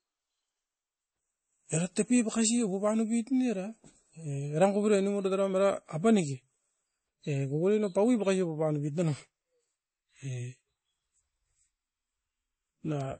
Era tepi bakasi uka pan oupit ni era, e eran kopira inogotega eram era, apaniki. E kokori nou paui baka i oupan oupit nanga, e na